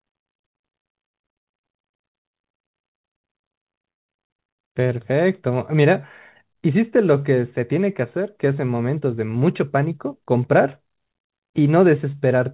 Perfecto. Mira, hiciste lo que se tiene que hacer, que es en momentos de mucho pánico, comprar y no desesperarte